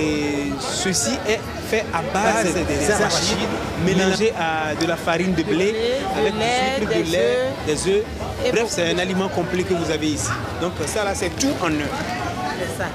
Et ceci est fait à base des arachides mélangés à de la farine de blé, avec du sucre, de lait, des œufs Bref, c'est un aliment complet que vous avez ici. Donc ça là, c'est tout en un.